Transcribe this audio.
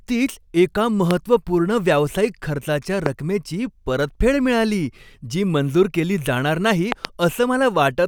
नुकतीच एका महत्त्वपूर्ण व्यावसायिक खर्चाच्या रकमेची परतफेड मिळाली, जी मंजूर केली जाणार नाही असं मला वाटत